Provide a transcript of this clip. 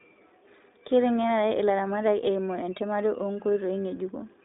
Keitengenare ilaramatak eimu entamare o nkoitoii ngejuko